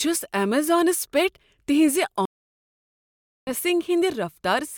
چھس امیزانس پیٹھ تہنٛز آن پروسیسنگ ہندِ رفتار